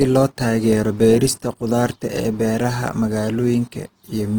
loo taageero beerista khudaarta ee beeraha magaalooyinka iyo